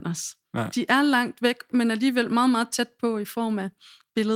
os. Nej. De er langt væk, men alligevel meget, meget tæt på i form af billede